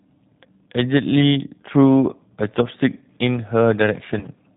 allegedly threw a chopstick in her direction